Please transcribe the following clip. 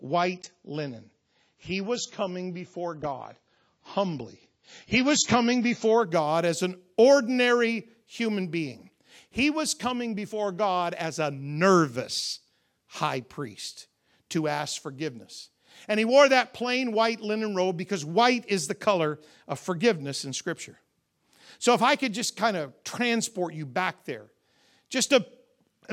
white linen. He was coming before God humbly. He was coming before God as an ordinary human being. He was coming before God as a nervous high priest to ask forgiveness. And he wore that plain white linen robe because white is the color of forgiveness in Scripture. So if I could just kind of transport you back there, just to